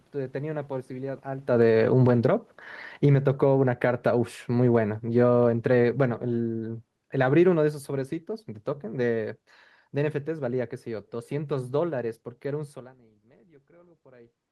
te- tenía una posibilidad alta de un buen drop y me tocó una carta, uff, muy buena. Yo entré, bueno, el, el abrir uno de esos sobrecitos de token de, de NFTs valía, qué sé yo, 200 dólares porque era un solane y medio, creo, algo por ahí.